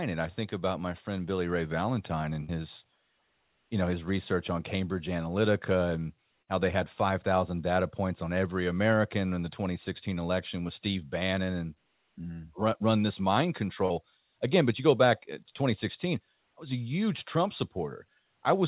it. I think about my friend Billy Ray Valentine and his, you know, his research on Cambridge Analytica and how they had 5,000 data points on every American in the 2016 election with Steve Bannon and mm. run, run this mind control. Again, but you go back uh, to 2016, I was a huge Trump supporter. I was